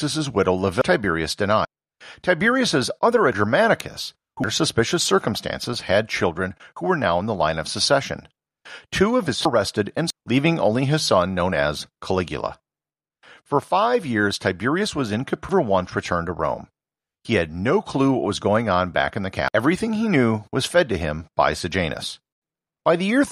Drusus's widow Livilla, Tiberius denied. Tiberius's other Germanicus, who under suspicious circumstances, had children who were now in the line of succession. Two of his arrested and leaving only his son known as Caligula. For five years, Tiberius was in Capri never once returned to Rome. He had no clue what was going on back in the capital. Everything he knew was fed to him by Sejanus. By the year